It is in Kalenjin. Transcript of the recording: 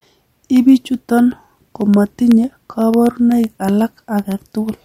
Ibichuton komotinye koborunoik alak agetugul.